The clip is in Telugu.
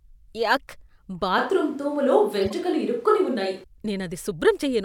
యాక్! బాత్రూం తూములో వెంట్రుకలు ఇరుక్కొని ఉన్నాయి. నేనది శుభ్రం చెయ్యను.